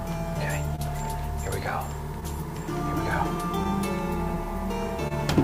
Okay, here we go. Here we go.